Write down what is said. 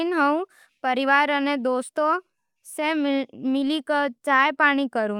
दिन मैं परिवार अने दोस्तों सै मिलके चाय-पानी करूं,